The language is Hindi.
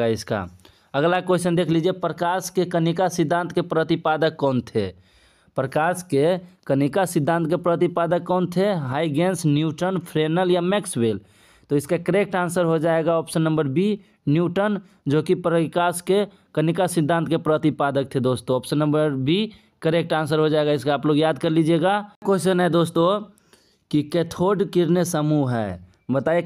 इसका अगला क्वेश्चन देख लीजिए प्रकाश के कनिका सिद्धांत के प्रतिपादक कौन थे प्रकाश के कनिका सिद्धांत के प्रतिपादक कौन थे हाइगेंस न्यूटन फ्रेनल या मैक्सवेल तो इसका करेक्ट आंसर हो जाएगा ऑप्शन नंबर बी न्यूटन जो कि प्रकाश के कनिका सिद्धांत के प्रतिपादक थे दोस्तों option number B correct answer हो जाएगा इसका आप लोग याद कर लीजिएगा क्वेश्चन है दोस्तों कि कैथोड किरने समूह है बताइए